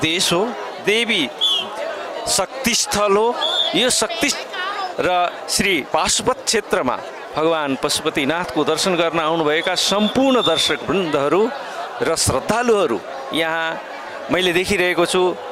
देश हो देवी शक्तिस्थल हो यो शक्तिस्थलमा र श्री पाशुपत क्षेत्रमा भगवान् पशुपतिनाथको दर्शन गर्न आउनुभएका सम्पूर्ण दर्शक वृन्दहरू र श्रद्धालुहरू यहाँ मैले देखिरहेको छु